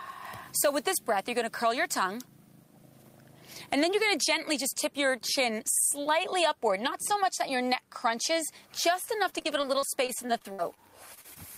So with this breath, you're gonna curl your tongue, and then you're gonna gently just tip your chin slightly upward, not so much that your neck crunches, just enough to give it a little space in the throat.